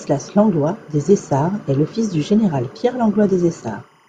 Langlois des Essarts est le fils du général Pierre Langlois des Essarts.